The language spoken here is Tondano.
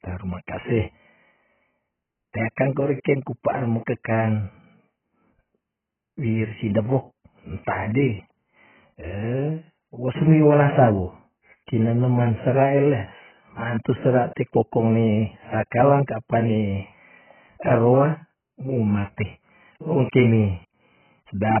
Tarimakase, teakang kwa reken ku par mekekan wir si nebok entadih woh sumewi wolah sawu tineneman serael les ma antu sera te kokong ne sakalang ka pane ero umate, rung keme da